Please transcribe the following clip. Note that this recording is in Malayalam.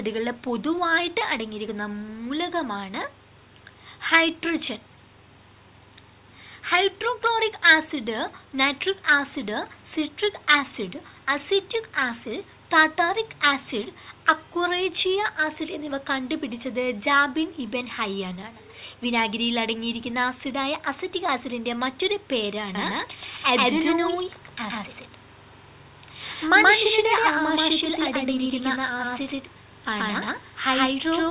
ആസിഡുകളിലെ പൊതുവായിട്ട് അടങ്ങിയിരിക്കുന്ന മൂലകമാണ് hydrogen hydrochloric acid nitric acid citric acid acetic acid tartaric acid aqua regia acid എന്നിവ കണ്ടുപിടിച്ചത് ജാബിൻ ഇബൻ ഹയ്യാനാണ് വിനാഗിരിയിൽ അടങ്ങിയിരിക്കുന്ന ആസിഡായ അസറ്റിക് ആസിഡിൻ്റെ മറ്റൊരു പേരാണ് എഥനോയിക് ആസിഡ് മനുഷ്യരുടെ ആമാശയത്തിൽ അടങ്ങിയിരിക്കുന്ന ആസിഡ് ആണ് ഹൈഡ്രോക്ലോറിക്